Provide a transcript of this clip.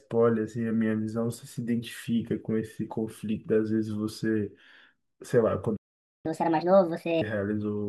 spoiler, assim, a minha visão, você se identifica com esse conflito. Às vezes você, sei lá, quando você era mais novo, você realizou